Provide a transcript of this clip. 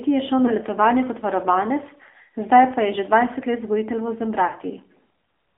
leti je šel na letovanje kot varovanec, zdaj pa je že dvajset let vzgojitelj v Zambratiji.